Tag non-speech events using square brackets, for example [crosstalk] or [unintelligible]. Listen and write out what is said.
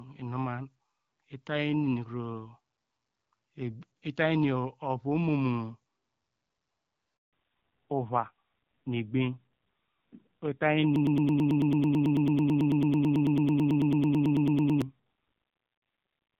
inuman itany ini nu kro ovu omo mu kro ova [unintelligible] [noise]